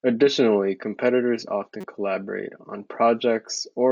Additionally, competitors often collaborate on projects, or